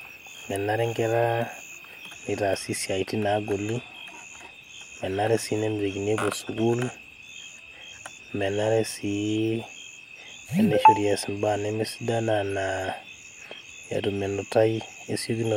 menare inkera neitaasi isiaitin naagoli menare sii nemitikini epuo sukul menare sii tenishori eyas imbaa nemesidan enaa etum enutai esiokinoto